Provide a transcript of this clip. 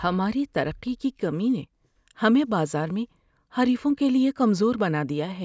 ہماری ترقی کی کمی نے ہمیں بازار میں حریفوں کے لیے کمزور بنا دیا ہے۔